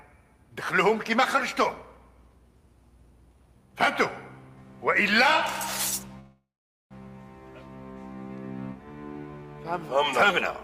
دخلوهم كما خرجتوهم فهمتوا والا فهمنا فهمنا